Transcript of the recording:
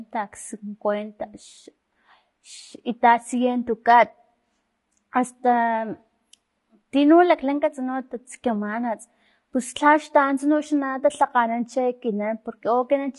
parak cincuenta xitatsiento kat asta tino laklankats no ta tsikanmana pus lhaxtanunts noxa talhakganan che ekinan porque o ekinan